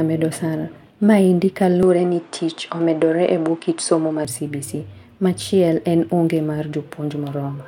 med osara. Maendi kalure ni tich omedore ebwo kit somo mar CBC. Machiel en onge mar jopuonj moromo.